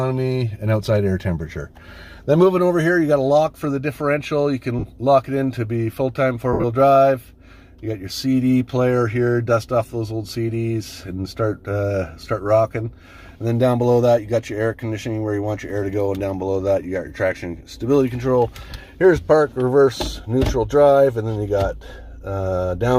economy, and outside air temperature. Then moving over here, you got a lock for the differential. You can lock it in to be full-time four-wheel drive. You got your CD player here. Dust off those old CDs and start uh, start rocking. And then down below that, you got your air conditioning where you want your air to go. And down below that, you got your traction stability control. Here's park, reverse, neutral drive. And then you got uh,